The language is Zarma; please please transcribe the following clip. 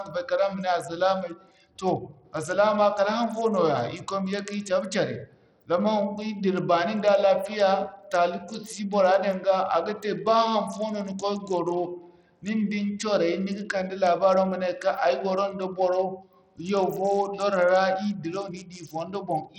araŋ ga fay kala araŋ ma ney alsilaamey toh, alsilaamey kala hanfo nooya ir kway ma ye ka ir cabe care. Zama hin ir dira baani nda alafiya, taali Kulu si bora din ga, a ga te ba hanfo no ni koy gwaro nin din coray ni ga kande laabaro ma ney kay, ay goro nda boro yaw fo loro ra. Ir diraw na ir di fondo boŋ